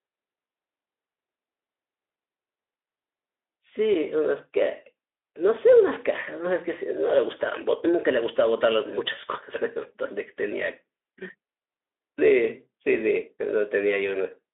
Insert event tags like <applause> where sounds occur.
Sí, eran unas que, No sé, unas cajas, no sé, es que sí, no le gustaban, bot- nunca le gustaba botar las- muchas cosas, <laughs> entonces tenía... Sí, sí, sí, entonces tenía yo una-